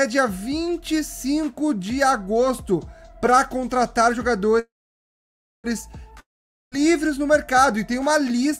dia 25 de agosto para contratar jogadores livres no mercado. E tem uma lista